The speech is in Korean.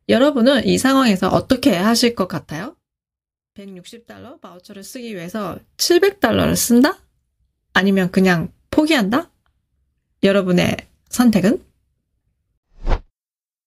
여러분은 이 상황에서 어떻게 하실 것 같아요? 160달러 바우처를 쓰기 위해서 700달러를 쓴다? 아니면 그냥 포기한다? 여러분의 선택은?